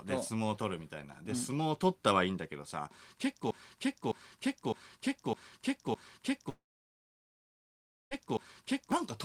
うん、で相撲を取るみたいなで、相撲を取ったはいいんだけどさ結構ん、なんか